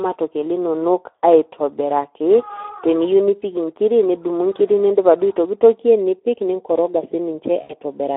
matoke linonok aitobiraki teniyou nipik inkiri nidumu inkiri nindipa duo aitokitokie nipik ninkoroga siininche aitobiraki.